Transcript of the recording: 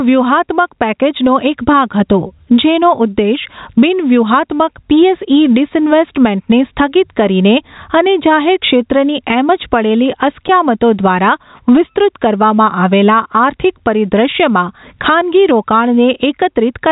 વ્યૂહાત્મક પેકેજનો એક ભાગ હતો, જેનો ઉદ્દેશ બિન વ્યૂહાત્મક પીએસઈ ડિસઇન્વેસ્ટમેન્ટને સ્થગિત કરીને અને જાહેર ક્ષેત્રની એમ જ પડેલી અસ્કયામતો દ્વારા વિસ્તૃત કરવામાં આવેલાં આર્થિક પરિદ્રશ્યમાં ખાનગી રોકાણને એકત્રિત